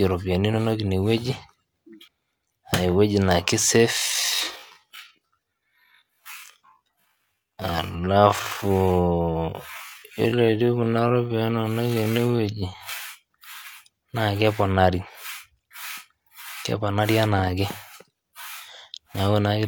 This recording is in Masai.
iropiyiani inonok ineweji aa eweji naa kesafe alafu iyolo etii kuna iropiyani inonok eneweji naa keponari anaake, naaku naa